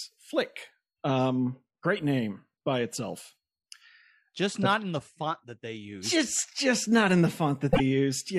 Flick. Um, great name by itself. Just but not in the font that they used. Just, just not in the font that they used.